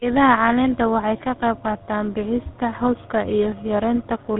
Geedaha caleenta waxay ka qayb qaataan bixinta hooska iyo yareynta